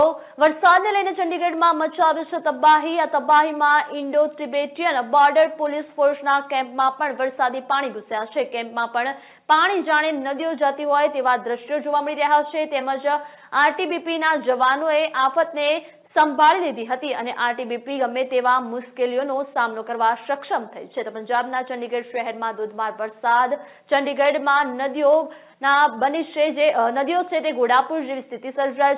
વરસાદને લઈને ચંદીગઢમાં મચાવી છે તબાહી આ તબાહીમાં ઇન્ડો ત્રિબેટિયન બોર્ડર પોલીસ ફોર્સના કેમ્પમાં પણ વરસાદી પાણી ઘૂસ્યા છે કેમ્પમાં પણ પાણી જાણે નદીઓ જતી હોય તેવા દ્રશ્યો જોવા મળી રહ્યા છે તેમજ આરટીબીપીના જવાનોએ આફતને સંભાળી લીધી હતી અને આરટીબીપી ગમે તેવા મુશ્કેલીઓનો સામનો કરવા સક્ષમ થઈ છે તો પંજાબના ચંડીગઢ શહેરમાં ધોધમાર વરસાદ ચંડીગઢમાં નદીઓના બની છે જે નદીઓ છે તે ઘોડાપુર જેવી સ્થિતિ સર્જાય